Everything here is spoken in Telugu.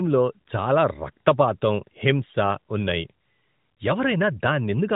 గేమ్లో చాలా రక్తపాతం, హింస ఉన్నాయి. ఎవరైనా దాన్నెందుకు